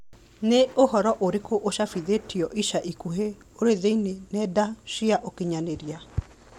nĩ ũhoro ũrĩkũ úcabithitio ica ikuhĩ ũrĩ thĩinĩ nenda cia ũkĩnyaniria